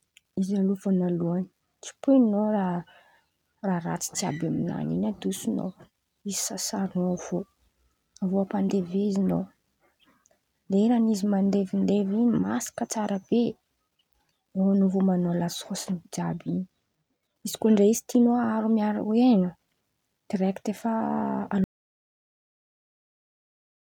Izy alôha vônaloan̈y tsopoinin̈ao raha raha ratsy jiàby amin̈any in̈y adoson̈ao izy sasan̈ao avy eo, avy eo ampadevezin̈ao leran̈'izy mandevindevy in̈y masaka tsara be, in̈y an̈ao vao man̈ao lasôsin̈any jiàby in̈y. Izikoa ndraiky izy tian̈ao aharo hen̈a direkity efa